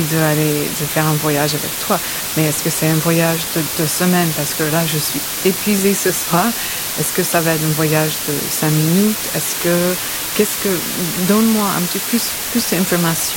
d'aller de faire un voyage avec toi, mais est-ce que c'est un voyage de deux semaines parce que là je suis épuisée ce soir Est-ce que ça va être un voyage de cinq minutes Est-ce que qu'est-ce que donne-moi un petit plus plus d'informations